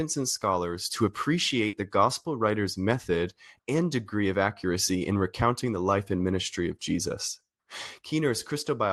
and scholars to appreciate the gospel writer's method and degree of accuracy in recounting the life and ministry of Jesus. Keener's Christobiography